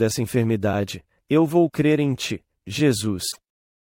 dessa enfermidade, eu vou crer em ti, Jesus.